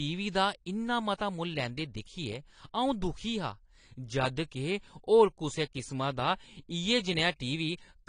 TV दा इन्ना मता मुल्ल लैंदे दिक्खियै अऊं दुखी हा जद् के होर कुसै किसमै दा इʼयै जनेहा टीवी